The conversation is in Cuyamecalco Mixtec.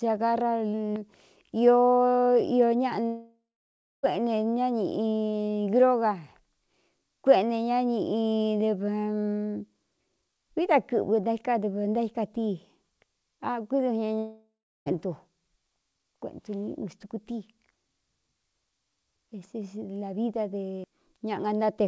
sa gara īó iō ñaꞌa kuéꞌene ñáñīꞌi groga kuéꞌene ñáñiꞌi dɨv vií da kɨꞌvɨ ntaíkadɨvɨ ntaíka tíi á kuídu ña kuéꞌntu kueꞌntu ni ɨn stuku tíi éélāvií da de ñaꞌ nga ntáteku